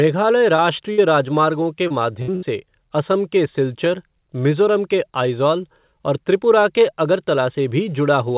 मेघालय राष्ट्रीय राजमार्गों के माध्यम से असम के सिल्चर, मिजोरम के आइजोल और त्रिपुरा के अगरतला से भी जुड़ा हुआ